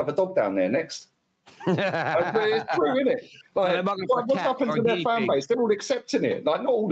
have a dog down there next. like, it's true, isn't it? Like, what, what's happened to their fan base? They're all accepting it. Like, not all